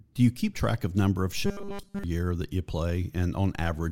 do you keep track of number of shows per year that you play? And on average,